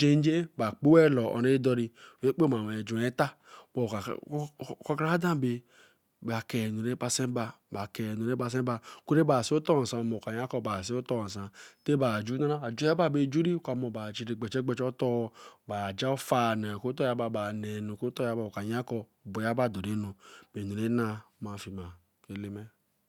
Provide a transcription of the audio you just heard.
njenje bar Kpoe loo dori ra Kpoma wen juan eta cwn ra Oka radan bey akei anu ra pasen bar kuri ba see otor nsan more ka yan Kor ba see otor nsan abe juri, eku eter ba, oka mere ba jar stor nee bar ja far nee ba, oka yan ko obayaba de renu, bae nu re nae eleme.